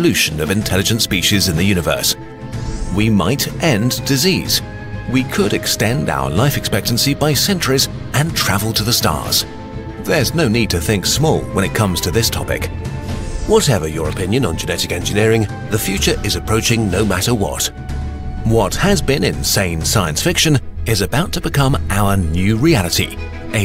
evolution of intelligent species in the universe. We might end disease. We could extend our life expectancy by centuries and travel to the stars. There's no need to think small when it comes to this topic. Whatever your opinion on genetic engineering, the future is approaching no matter what. What has been insane science fiction is about to become our new reality, a